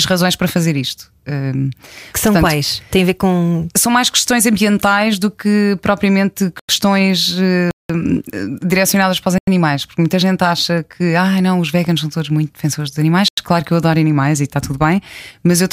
razões para fazer isto. Uh, que são portanto, quais? Tem a ver com. São mais questões ambientais do que propriamente questões uh, direcionadas para os animais, porque muita gente acha que, ah, não, os veganos são todos muito defensores dos animais. Claro que eu adoro animais e está tudo bem, mas eu